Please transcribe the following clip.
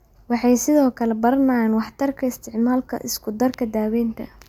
Waxay sidoo kale baranayaan waxtarka isticmaalka isku-darka daaweynta.